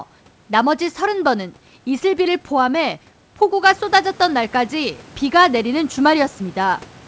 나머지 30번은 이슬비를 포함해 폭우가 쏟아졌던 날까지 비가 내리는 주말이었습니다.